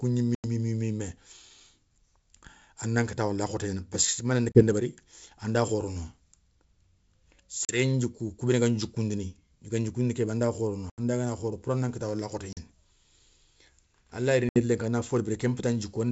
gnimé yimé, a nan kata wala a khoté gnani parcek mané nendi débéri anda khorona. Séren djikou kou bénou gan djikoundini, i gan djikoundini kébé anda khorona, andagana khoro pourana nan kata wala a khoté gnani. A lay rini yéré lenki a na fo débéri kénpenta ndjikou, anda